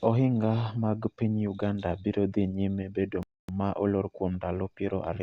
Ohinga mag piny Uganda biro dhi nyime bedo ma olor kuom ndalo piero